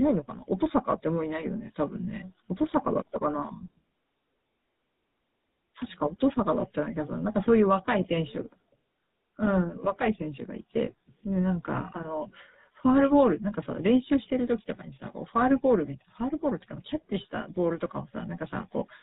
ないのかな音坂ってもういないよね、多分ね。音坂だったかな確か音坂だったような気がする。なんかそういう若い選手うん、若い選手がいて、で、なんか、あの、ファールボール、なんかさ、練習してる時とかにさ、こうファールボールみたいなファールボールとかのキャッチしたボールとかをさ、なんかさ、こ